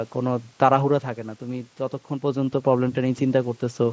কোনো তাড়াহুড়া থাকে না তুমি যতক্ষণ পর্যন্ত প্রবলেমটা নিয়ে চিন্তা করতেছো